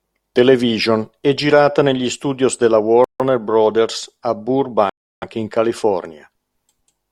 Television e girata negli studios della Warner Brothers a Burbank in California.